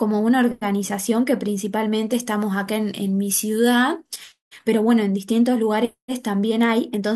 como una organización que principalmente estamos acá en en mi ciudad. Pero bueno, en distintos lugares también hay, entonces